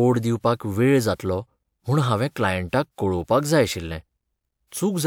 code दिवपाक वेळ जात्लो म्हूण हांवें क्लायंटाक कळोवपाक जाय आशिल्लें, चूक